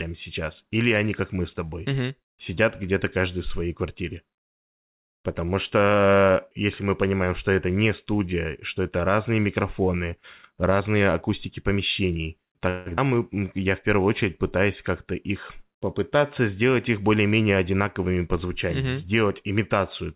прямо сейчас, или они, как мы с тобой, угу. сидят где-то каждый в своей квартире. Потому что если мы понимаем, что это не студия, что это разные микрофоны, разные акустики помещений, тогда мы, я в первую очередь пытаюсь как-то их попытаться сделать их более-менее одинаковыми по звучанию, Mm -hmm. сделать имитацию